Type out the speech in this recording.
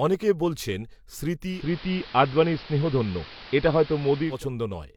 অনেকে বলছেন, স্মৃতি, আডবাণীর স্নেহধন্য, এটা হয়তো, মোদীর, তেমন পছন্দ নয়